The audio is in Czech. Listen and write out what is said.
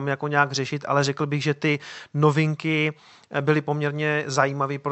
jako nějak řešit, ale řekl bych, že ty novinky eh, byly poměrně zajímavé,